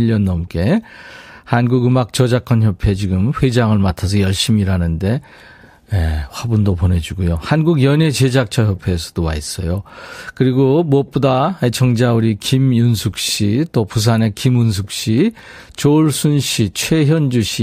1년 넘게. 한국음악 저작권 협회 지금 회장을 맡아서 열심히 일하는데 예, 화분도 보내주고요. 한국 연예 제작자 협회에서도 와 있어요. 그리고 무엇보다 애청자 우리 김윤숙 씨, 또 부산의 김은숙 씨, 조울순 씨, 최현주 씨,